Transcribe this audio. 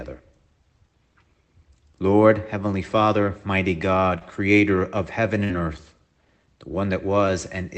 Lord, Heavenly Father, mighty God, creator of heaven and earth, the one that was and